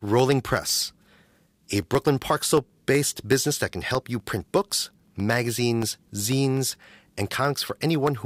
Rolling Press, a Brooklyn Park Slope based business that can help you print books, magazines, zines, and comics for anyone who